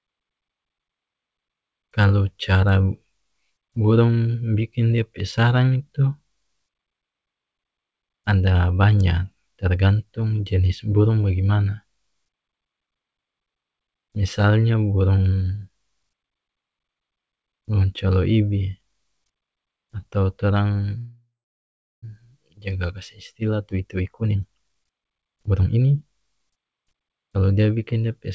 Kalu cara burung biking dia pe sarang itu ada banya tergantung jenis burung bagimana misalnya burung coloibi atau torang jaga kase istilah tui tui kuning burung ini kalu dia bikin dia pe